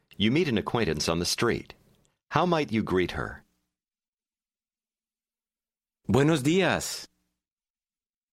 You meet an acquaintance on the street. How might you greet her? Buenos días.